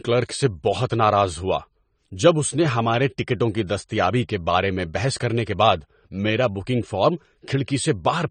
clerk سے بہت ناراض ہوا جب اس نے ہمارے ٹکٹوں کی دستیابی کے بارے میں بحث کرنے کے بعد میرا بکنگ فارم کھڑکی سے باہر